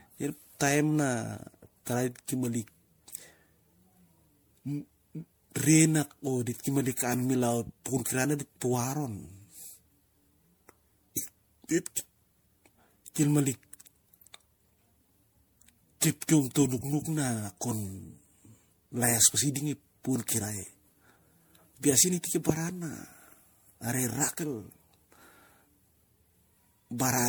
Ep taem na ep tarai dit ki malik reh nak dit ki an milau a pukun kirai na dit puar on ap dit kel malik khep khiom to nuknuk na kon lalaes pasi ding a pukun kirai ap iau sen itik ep baran na areh rak al baran